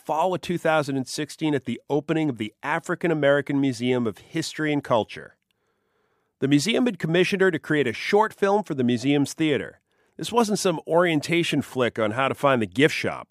fall of 2016 at the opening of the African American Museum of History and Culture. The museum had commissioned her to create a short film for the museum's theater. This wasn't some orientation flick on how to find the gift shop.